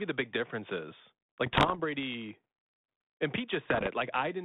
the big difference is like Tom Brady and Pete just said it. Like I didn't